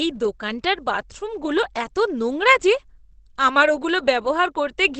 এই দোকানটার বাথরুমগুলো এতো নোংরা যে আমার ওগুলো ব্যবহার করতে